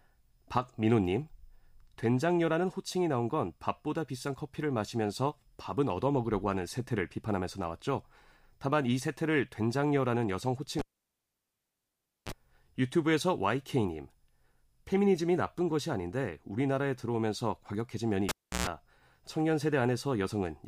박민호님, 된장녀라는 호칭이 나온 건 밥보다 비싼 커피를 마시면서 밥은 얻어먹으려고 하는 세태를 비판하면서 나왔죠. 다만 이 세태를 된장녀라는 여성 호칭을 유튜브에서 YK님, 페미니즘이 나쁜 것이 아닌데 우리나라에 들어오면서 과격해진 면이 있습니다. 청년 세대 안에서 여성은